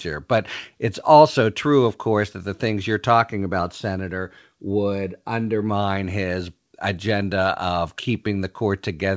But it's also true, of course, that the things you're talking about, Senator, would undermine his agenda of keeping the court together